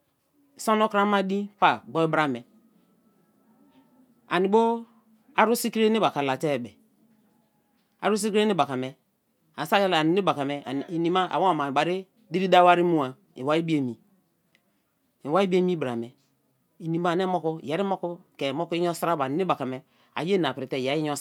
sono krama din pa gboi bra me ani bo aru sikri ene paka late-e be, aru sikri enebaka me, ini ba awoma i bari diri dawo wari mua, ėn wai bio emi, en wai bio eni bra me, eni ma, ani moku, yeri moku ke inyo sra ba, ani enebaka me a ye na pri te, yer inyo